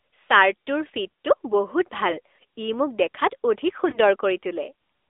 চাৰ্টটোৰ ফিটটো বহুত ভাল। ই মোক দেখাত অধিক সুন্দৰ কৰি তোলে।